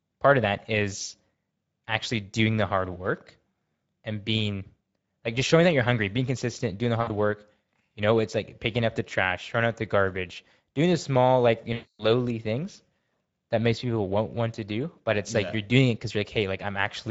part of that is actually doing the hard work and being like just showing that you're hungry, being consistent, doing the hard work. You know, it's like picking up the trash, throwing out the garbage, doing the small like you lowly things that most people won't want to do, but it's like yeah. you're doing it because you're like, hey, like I'm actually